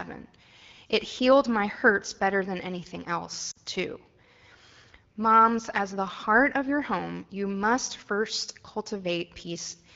7. It healed my hurts better than anything else, too. Moms, as the heart of your home, you must first cultivate peace